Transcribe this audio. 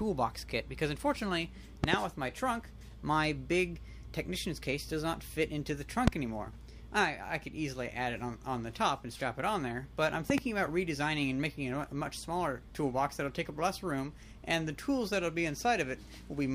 toolbox kit because unfortunately now with my trunk, my big technician's case does not fit into the trunk anymore. I, I could easily add it on, on the top and strap it on there, but I'm thinking about redesigning and making a much smaller toolbox that'll take up less room, and the tools that'll be inside of it will be